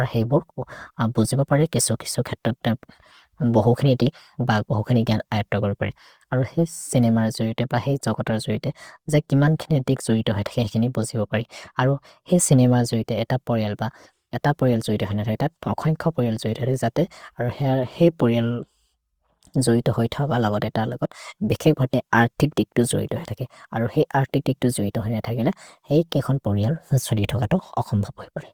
हेइ बोर्बो। भोजिब परे। केसो केसो खेतक् तप्। पहुकनि दिखे। भ पहुकनि ग्यन् अयतो गोरो परे। अरो हेइ सिनेम जोइते। प हेइ जकतर् जोइते। ज केमन् केने दिक् जोइते होइ तके। हेइ केने बोजिब परे। अरो हेइ सिनेम जोइते। एत परेल् ब। एत परेल् जोइते। हैन् अत तखन्ख परेल् जोइते। अरो जते। अरो हेइ परेल् जोइते होइ थ। अलगोद्। एत अलगोद्। भेखे बोते अर्तिक् दिक्तो जोइते होइ तके। अरो हेइ अर्तिक् दिक्तो जोइते होइ त तके न। हेइ केकोन् परेल् जोइते होइ त तो अकम्ब परे।